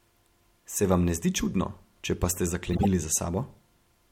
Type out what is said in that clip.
Se vam ne zdi čudno, če pa ste zaklenili za sabo?